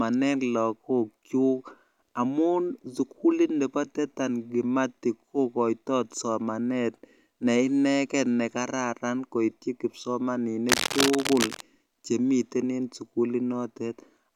lagook amun pa paraak